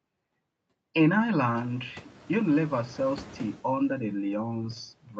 In Ireland, Unilever sells tea under the Lyons